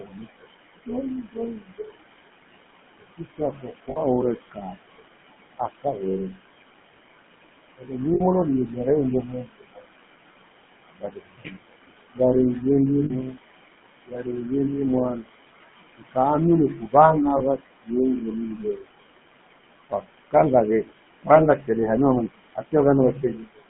agwenikhokho njoonyii, njoonyii, njoonyii, fukicha koko aure khavochaa akhaugherikwa thatha mimi moro nilighare iende muenjie moa aah bathi fukaininga iyo ghari njiendie moa, ghari njiendia moa nkaamini kuvana vana vachiendwe nindeghe mpaka nghageka, mpaka nkachelea hanyu haundike hakia vana vachienengwa